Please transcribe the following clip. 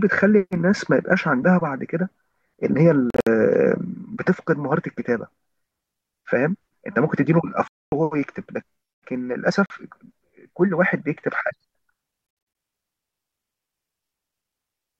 بتخلي الناس ما يبقاش عندها بعد كده إن هي ال- بتفقد مهارة الكتابة فاهم أنت ممكن تديله الأفكار وهو يكتب لكن للأسف كل واحد بيكتب حاجة